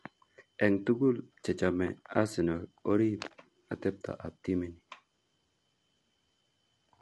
Eng tugul che chome Arsenal orib atepto ab timit ni.